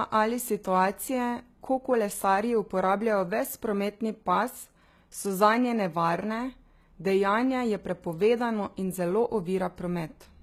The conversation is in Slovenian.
ali situacije, ko kolesarji uporabljajo ves prometni pas, so zanje nevarne, dejanje je prepovedano in zelo ovira promet.